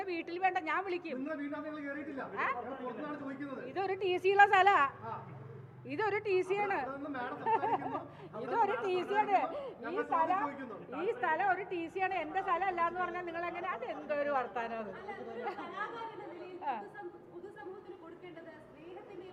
വീട്ടിൽ വേണ്ട ഞാൻ വിളിക്കും ഇതൊരു ടി സി ഉള്ള സ്ഥലമാണ് ഇതൊരു ടി സി ആണ് ഇതൊരു ടി സി ആണ് ഈ സ്ഥലം ഈ സ്ഥലം ഒരു ടി സി ആണ് എന്റെ സ്ഥലം അല്ല എന്ന് പറഞ്ഞാൽ നിങ്ങൾ എങ്ങനെ അത് എന്തോ ഒരു വർത്താനം